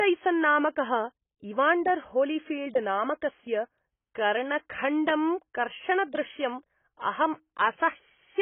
Tyson नामकः Evander Holyfield नामकस्य कर्णखण्डं कर्षणदृश्यम् अहम् असह्यकरम्